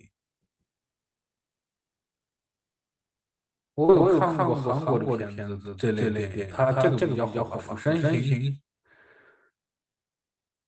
我有看过韩国的片子，这类电影，他这个比较火吧，《釜山行》